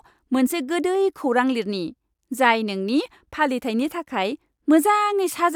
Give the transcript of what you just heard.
मोनसे गोदै खौरां लिरनि, जाय नोंनि फालिथायनि थाखाय मोजाङै